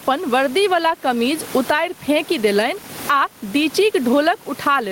अपन वर्दीवला कमीज उतारि फेंकि देलनि आ दिचीक ढोलक उठा